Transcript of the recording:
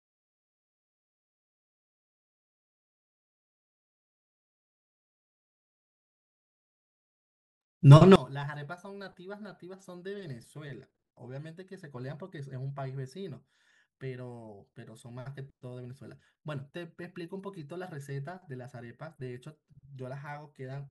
No, no, las arepas son nativas, nativas son de Venezuela. Obviamente que se colean porque es es un país vecino. pero, pero son más que todo de Venezuela. Bueno, te te explico un poquito las recetas de las arepas. De hecho, yo las hago, quedan